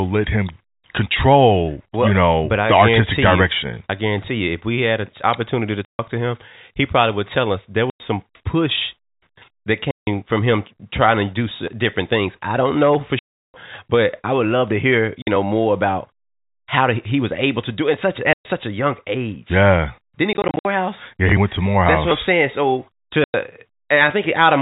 let him control, well, you know, but the artistic direction. You, I guarantee you, if we had an opportunity to talk to him, he probably would tell us there was some push that came from him trying to do different things. I don't know for but I would love to hear, you know, more about how to, he was able to do it such at such a young age. Yeah. Didn't he go to Morehouse? Yeah, he went to Morehouse. That's what I'm saying. So to and I think out of